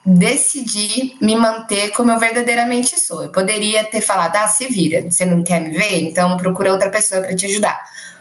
decidi me manter como eu verdadeiramente sou. Eu poderia ter falado: ah, se vira, você não quer me ver? Então procura outra pessoa para te ajudar.